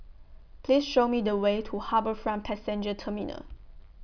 Please Show Me The Way to HarbourFront Passenger Terminal